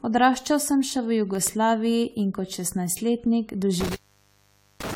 Odraščal sem še v Jugoslaviji in kot šestnajstletnik doživel